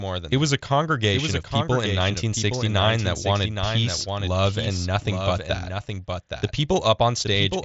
more than that. It was a congregation of people in 1969 that wanted peace, love, and nothing but that. The people